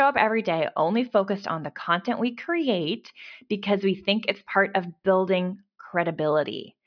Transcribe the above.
up every day only focused on the content we create because we think it's part of building credibility.